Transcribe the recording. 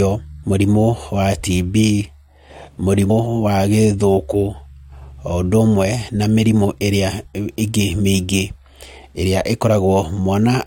mũrimũ wa tb, mũrimũ wa gĩthũkũ oũndũ ũmwe na mĩrimũ ĩrĩa ĩ ĩngĩ mĩingĩ ĩrĩa ĩkoragwo mwana